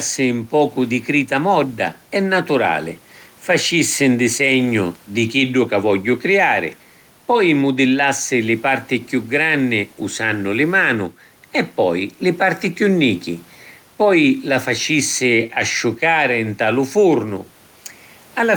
‘n pocu di crita modda e naturali. Facissi ‘n disegnu di chiddu ca vogghiu criari. Poi mudillassi li parti chiù granni usannu li manu e poi li parti chiù nichi. Poi la facissi asciucari nta lu furnu. A la